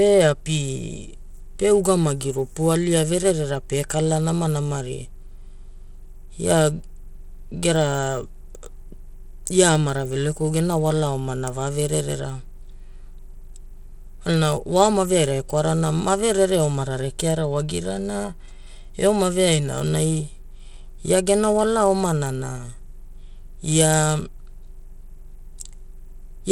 Peapi ugamagi ropu alia vererera pe kala namanamaria. Ia gera, ia amara Velekou gena wala omana va vererera kwalana wa oma veaira ge kwarana, ma verere omara rekeara wagira na, eoma veaina aonai ia gena wala omanana ia